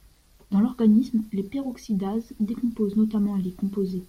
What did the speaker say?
Dans l'organisme, les peroxydases décomposent notamment les composés